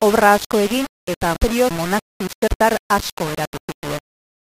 obra asko egin eta monasterio zistertar asko eratu zituen.